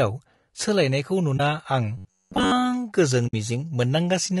सोलायनायखौ नुना आं गोबां गोजों-मिजिं मोनदांगासिनो